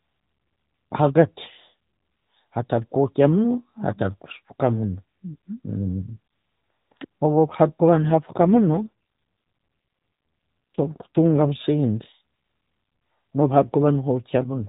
hagati, hatali kwokya munno, hatali fuuka munno. Hakuba nafuuka muuno, tokutunga businge, bwakuba nayookya munno,